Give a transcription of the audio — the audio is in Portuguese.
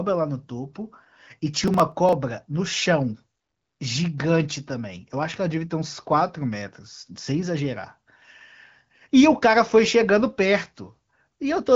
lá no topo e tinha uma cobra no chão, gigante também. Eu acho que ela devia ter uns 4 metros, sem exagerar. E o cara foi chegando perto. E eu tô